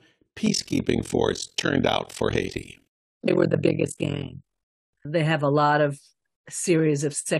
peacekeeping force turned out for haiti they were the biggest gang they have a lot of series of sexual